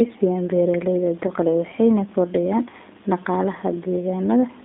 siiyaan beeraleyda dakhli waxayna kordhiyaan dhaqaalaha deegaannada